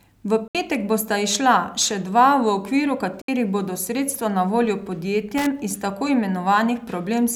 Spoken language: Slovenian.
V petek bosta izšla še dva, v okviru katerih bodo sredstva na voljo podjetjem iz tako imenovanih problemskih